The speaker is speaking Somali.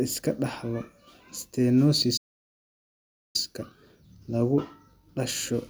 iska dhaxlo stenosis-ka lagu dhasho ee marin-biyoodka